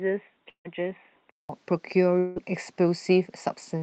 faces charges for procuring explosive